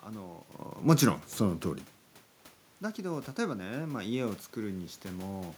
ああのもちろんその通りだけど例えばね、まあ、家を作るにしても